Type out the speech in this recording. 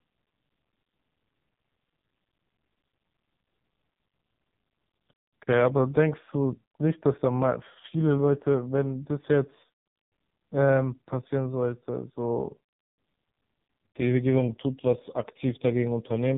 Okay, aber denkst du nicht, dass da mal viele Leute, wenn das jetzt ähm, passieren sollte, so die Regierung tut was aktiv dagegen unternehmen,